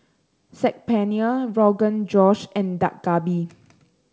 Saag Paneer Rogan Josh and Dak Galbi